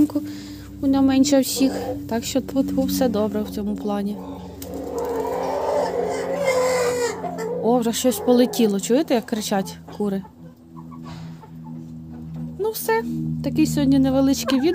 вона менша всіх. Так що тут все добре в цьому плані. О, вже щось полетіло. Чуєте, як кричать кури? Ну, все, таке сьогодні невеличке